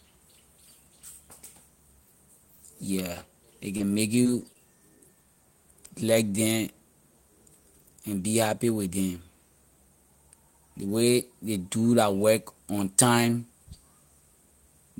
yeah a can make you like them and be happy with them ley way ley do la work on time